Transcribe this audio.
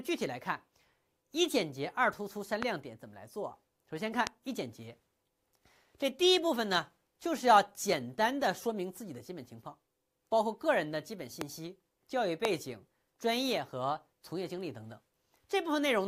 具体来看，一简洁，二突出，三亮点，怎么来做？首先看一简洁，这第一部分呢，就是要简单的说明自己的基本情况，包括个人的基本信息、教育背景、专业和从业经历等等。这部分内容